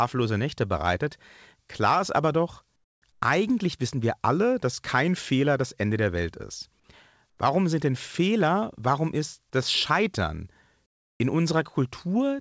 schlaflose Nächte bereitet. Klar ist aber doch, eigentlich wissen wir alle, dass kein Fehler das Ende der Welt ist. Warum sind denn Fehler, warum ist das Scheitern in unserer Kultur